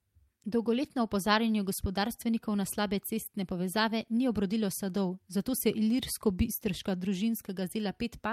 Dolgoletno opozarjanje gospodarstvenikov na slabe cestne povezave ni obrodilo sadov, zato se ilirskobistriška družinska gazela Pet